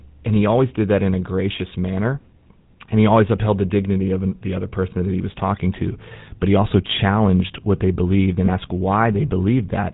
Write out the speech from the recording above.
and he always did that in a gracious manner. And he always upheld the dignity of the other person that he was talking to. But he also challenged what they believed and asked why they believed that.